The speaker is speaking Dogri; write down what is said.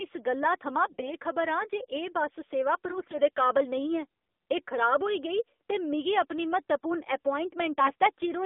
इस गल्ला थमां बेखबर आं जे एह् बस सेवा भरोसे दे काबल नेईं ऐ। एह् खराब होई गेई ते मिगी अपनी म्हत्तवपूर्ण ऐपोआइंटमैंट आस्तै चिर